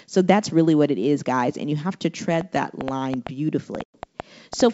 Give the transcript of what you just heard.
So that's really what it is, guys, and you have to tread that line beautifully. So